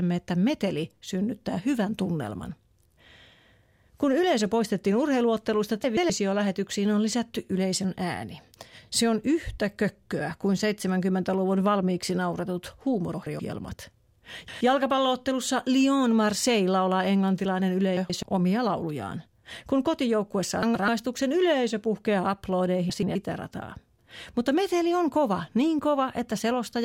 että meteli synnyttää hyvän tunnelman. Kun yleisö poistettiin urheiluotteluista, televisiolähetyksiin on lisätty yleisön ääni. Se on yhtä kökköä kuin 70-luvun valmiiksi nauratut huumoriohjelmat. Jalkapalloottelussa Lyon Marseille laulaa englantilainen yleisö omia laulujaan. Kun kotijoukkuessa rangaistuksen, yleisö puhkeaa aplodeihin ja siterataan. Mutta meteli on kova, niin kova, että selostaja